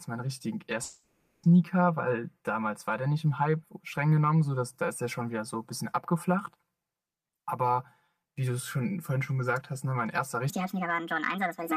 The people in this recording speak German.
meinen richtigen ersten Hype-Sneaker, weil damals war der nicht im Hype streng genommen, so dass da ist er schon wieder so ein bisschen abgeflacht. Aber wie du es schon, vorhin schon gesagt hast, ne, mein erster richtiger Hype-Sneaker war ein Jordan 1er, das war dieser